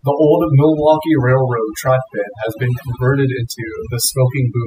The old Milwaukee Railroad track bed has been converted into the "Smoking